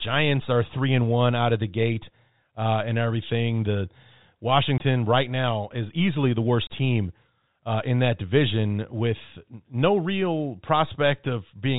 Giants are three and one out of the gate uh, and everything. The Washington right now is easily the worst team uh, in that division with no real prospect of being